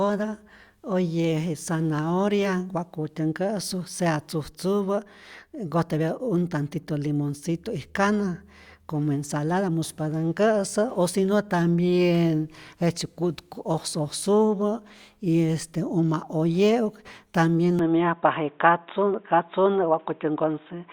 oye je zanahoria wa'kutyä nkä'su, sea tzujtzupä u nkojtapyatä un tantito limoncito y kana como ensalada muspatä nkä'sä o si no tambien jejtzye ku'tku'oj sosupä, y este uma'oye'uk, tambien nämyajpa je katzunä', katzunä wa'kutä nconsum